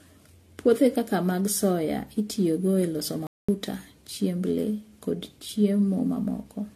Puothe kaka mag soya itiyogo e loso mafuta, chiemb le, kod chiemo mamoko.